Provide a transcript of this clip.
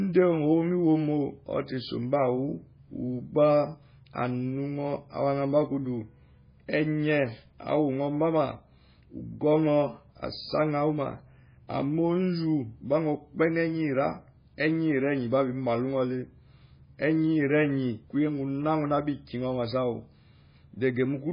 mda onyo wonyo iwomo uzote sonibawu anunyo awanya mba kudu enye nyo awunyo mbama ugou nyo asanya wuma ama onzu gba nyo kpo enyo anyira enyiinra anyi gba bá embalu nyo le enyi iranyi kuyi ngu nana gba ba ikinnasau daga mu